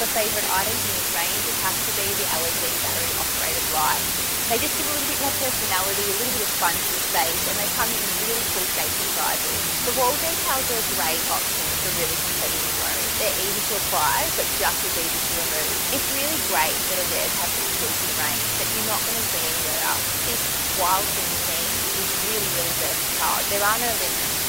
favourite items in this this range would have to be the LED battery operated lights. They just give a little bit more personality, a little bit of fun to the space and they come in really cool shapes and sizes. The wall decals are a great option for really completing the room. They're easy to apply but just as easy to remove. It's really great that Adairs have an exclusive range that you're not going to see anywhere else. This Wild Thing theme is really really versatile. There are no limits.